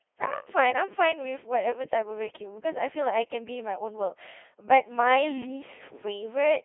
I'm fine I'm fine with whatever type of vacuum cause I feel like I can be in my own world but my least favourite